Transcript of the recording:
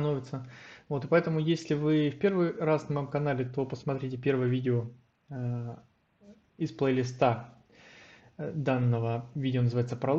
становится. Вот, и поэтому, если вы в первый раз на моем канале, то посмотрите первое видео э, из плейлиста э, данного видео, называется